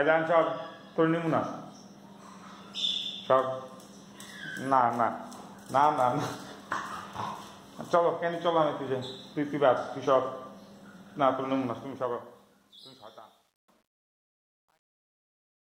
লাগান তোর নিব না সব না না না না চলো কেন চলো আমি তুই তুই তুই বাস তুই সব না তোর নিব না তুমি সব তুমি শতান আয় কেন এসো